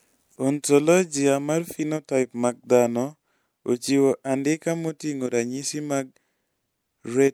Ontologia mar phenotype mag dhano ochiwo andika moting`o ranyisi mag